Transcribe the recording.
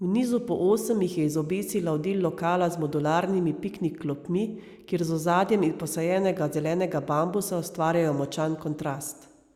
V nizu po osem jih je izobesila v del lokala z modularnimi piknik klopmi, kjer z ozadjem iz posajenega zelenega bambusa ustvarjajo močan kontrast.